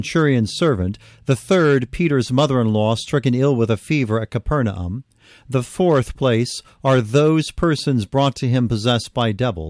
centurion's servant. The third, Peter's mother in law, stricken ill with a fever at Capernaum. The fourth place are those persons brought to him possessed by devils.